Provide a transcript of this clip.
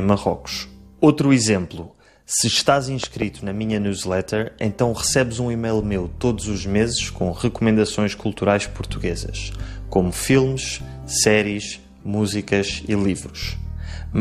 Marrocos. Outro exemplo. Se estás inscrito na minha newsletter, então recebes um e-mail meu todos os meses com recomendações culturais portuguesas, como filmes, séries, músicas e livros